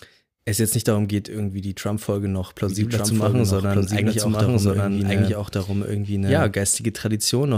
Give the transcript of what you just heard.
es jetzt nicht darum geht, irgendwie die Trump-Folge noch plausibler zu machen, sondern eigentlich auch darum, irgendwie eine ja, geistige Tradition noch